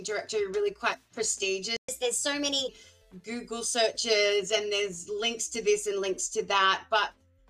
directory really quite prestigious. There's so many Google searches and there's links to this and links to that, but